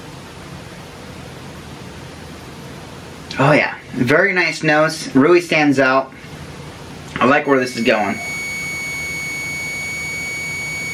Oh yeah, very nice nose. Really stands out. I like where this is going.